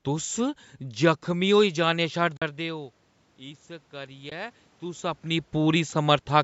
तुस जख्मी होई जाने शा डरदे ओ, इस करियै तुस अपनी पूरी समर्था